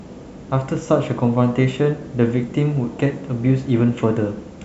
after such a confrontation the victim would get abuse even further